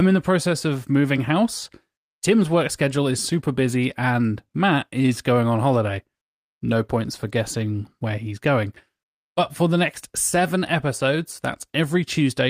in the process of moving house. Tim's work schedule is super busy, and Matt is going on holiday. No points for guessing where he's going. But for the next seven episodes, that's every Tuesday